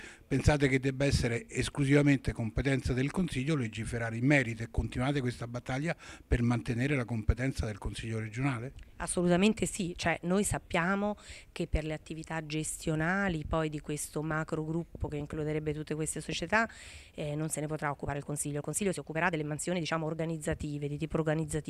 pensate che debba essere esclusivamente competenza del Consiglio legiferare in merito e continuate questa battaglia per mantenere la competenza del Consiglio regionale? Assolutamente sì, cioè noi sappiamo che per le attività gestionali poi di questo macro gruppo che includerebbe tutte queste società eh, non se ne potrà occupare il Consiglio, il Consiglio si occuperà delle mansioni diciamo organizzative organizzative, di tipo organizzativo,